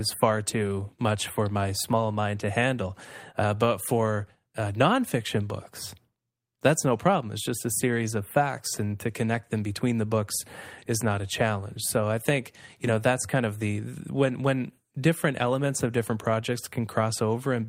is far too much for my small mind to handle. Uh, but for uh, nonfiction books, that's no problem. It's just a series of facts, and to connect them between the books is not a challenge. So I think you know that's kind of the when when different elements of different projects can cross over and